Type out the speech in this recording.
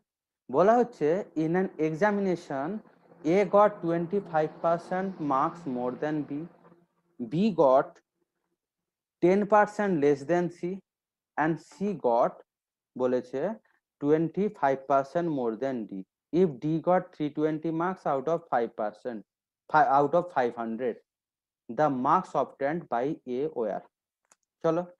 বলা হচ্ছে in an examination A got twenty five percent marks more than B B got ten percent less than C and C got বলেছে twenty five percent more than D if D got three twenty marks out of five percent out of five hundred the marks of obtained by A were চলো